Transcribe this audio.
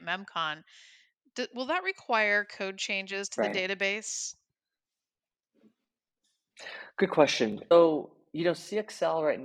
MemCon, do, will that require code changes to right. the database? Good question. So, you know, CXL right